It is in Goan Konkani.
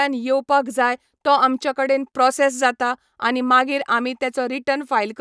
येवपाक जाय तो आमच्या कडेन प्रोसॅस जाता आनी मागीर आमी तेचो रिटर्न फायल